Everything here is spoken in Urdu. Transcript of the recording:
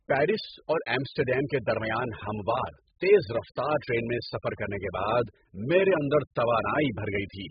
پیرس اور ایمسٹرڈیم کے درمیان ہموار، تیز رفتار ٹرین میں سفر کرنے کے بعد میرے اندر توانائی بھر گئی تھی۔